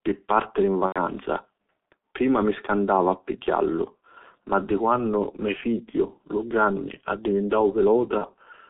pi partiri 'n vacanza. Prima mi scantava apigghiarilu ma di quannu me figghiu, lu granni, divintau pilota